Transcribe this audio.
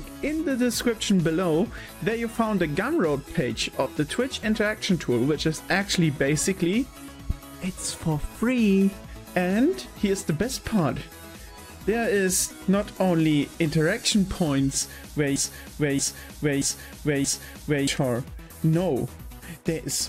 in the description below. There you found a Gumroad page of the Twitch interaction tool, which is actually basically, it's for free. And here's the best part. There is not only interaction points where your avatar, no, there's